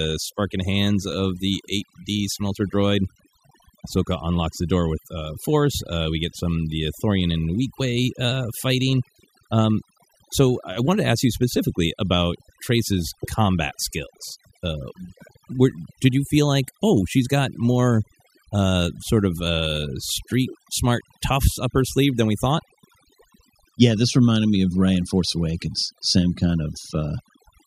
the sparking hands of the 8D smelter droid. Soka unlocks the door with uh, force. Uh, we get some Ithorian and Weequay uh, fighting. Um, so I wanted to ask you specifically about Trace's combat skills. Uh, mm. where, did you feel like, oh, she's got more uh, sort of uh, street smart toughs up her sleeve than we thought? Yeah, this reminded me of Rey and Force Awakens. Same kind of uh,